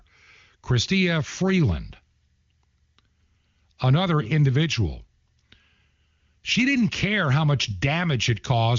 Chrystia Freeland, another individual. She didn't care how much damage it caused.